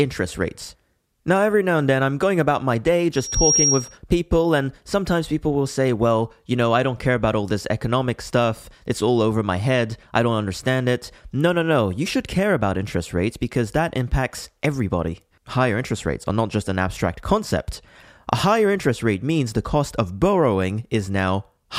interest rates. Now, every now and then, I'm going about my day just talking with people, and sometimes people will say, Well, you know, I don't care about all this economic stuff. It's all over my head. I don't understand it. No, no, no. You should care about interest rates because that impacts everybody. Higher interest rates are not just an abstract concept. A higher interest rate means the cost of borrowing is now